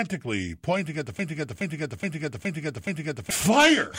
frantically pointing at the "Fire!"